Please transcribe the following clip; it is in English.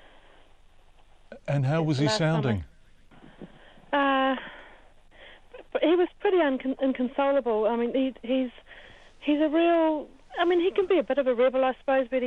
And how was he sounding? Summer. Uh, he was pretty inconsolable. I mean, he, he's he's a real. I mean, he can be a bit of a rebel, I suppose, but